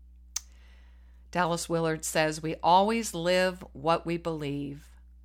Dallas Willard says, We always live what we believe.